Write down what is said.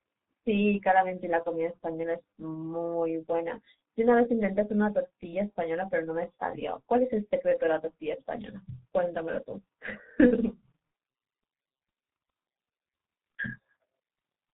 Sí, claramente la comida española es muy buena. Yo una vez intenté hacer una tortilla española, pero no me salió. ¿Cuál es el secreto de la tortilla española? Cuéntamelo tú.